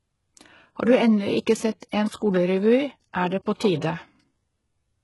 Har du ennå ikke sett en skolerevy, er det på tide.